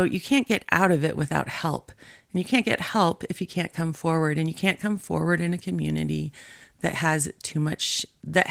you can't get out of it without help and you can't get help if you can't come forward and you can't come forward in a community that has too much that